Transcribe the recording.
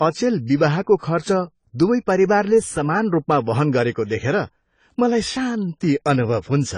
अचेल विवाहको खर्च दुवै परिवारले समान रूपमा वहन गरेको देखेर मलाई शान्ति अनुभव हुन्छ।